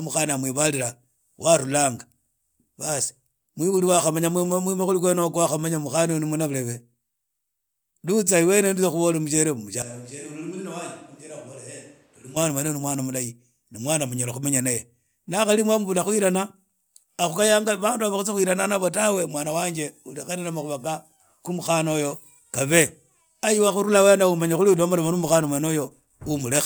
mukhana amwibala wa arhulanga baas wibuli wakhamanya mukhana oyu ni mnabirebe lwa utsia wne ira ubole mushere ulole murina wanj aagh mushiere akhubola ndoli mwan wene ni mwana mulahi ni mwna wa munyala khumenya naye na hari mwana wa unyala tawe ukhukhaya mwana uyo si kuhirna nabo tae mwna wanje urekhane na mukhana uyo abe aah ibe lwa arhula henee aho umanya sa umurekha.